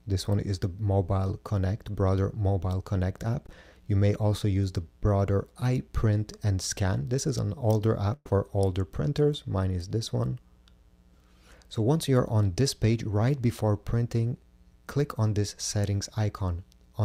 this one is the Mobile Connect, Brother Mobile Connect app. You may also use the Brother iPrint and Scan. This is an older app for older printers. Mine is this one. So once you're on this page, right before printing, click on this settings icon on